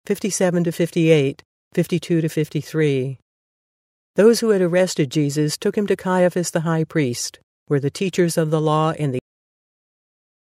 57 to 58, 52 to 53. Those who had arrested Jesus took him to Caiaphas the high priest, where the teachers of the law and the